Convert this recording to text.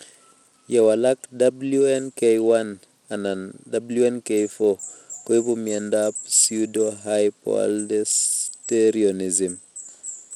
Ye walak WNK1 anan WNK4 koipu miondop pseudohypoaldosteronism